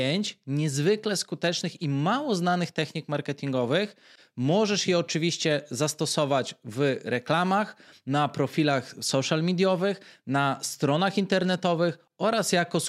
pięć niezwykle skutecznych i mało znanych technik marketingowych. Możesz je oczywiście zastosować w reklamach, na profilach social mediowych, na stronach internetowych oraz jako